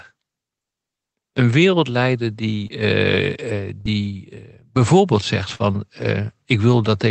Een wereldleider die, eh, eh, die eh, bijvoorbeeld zegt van ik wil dat